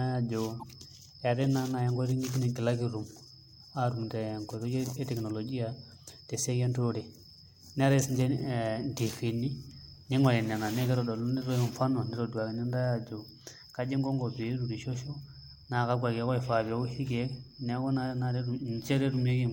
ajoveetae na nani enkoitoi ngejuk naigilaki atum tenkoitoi technologia tesiai enturore neeta sinche ntifini ningoritae nena na nitadoliluni toi mfano nitodoluni ajo kaji inkonko piturishosho na kakwa kiek oifaa peoshi irkiek neaku ninche na etumieki